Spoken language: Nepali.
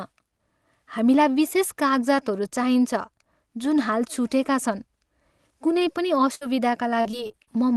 हामीलाई विशेष कागजातहरू चाहिन्छ जुन हाल छुटेका छन्। कुनै पनि असुविधाका लागि म